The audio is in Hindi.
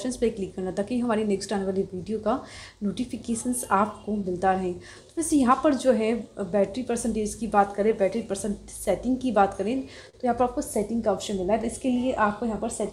ऑप्शन पर क्लिक करना ताकि हमारी नेक्स्ट आने वाली वीडियो का नोटिफिकेशन आपको मिलता रहे तो वैसे यहाँ पर जो है बैटरी परसेंटेज की बात करें बैटरी परसेंट सेटिंग की बात करें तो यहाँ पर आपको सेटिंग का ऑप्शन मिला है तो इसके लिए आपको यहाँ पर सेटिंग